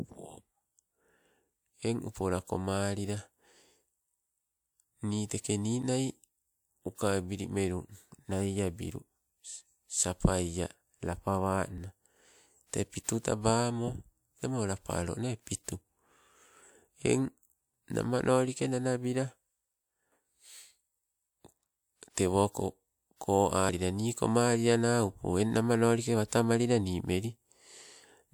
upo. Eng upola komelila ni teke ninnai uka abili melunna nai abilu sapaia lapawanna, tee piitu tabamo temo lapalo piitu eng namanolike nanabila tewo ko alila ni komaliana upo eng namonolike ni watamelila nii meli.